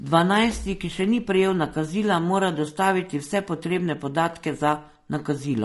Dvanajsti, ki še ni prejel nakazila, mora dostaviti vse potrebne podatke za nakazilo.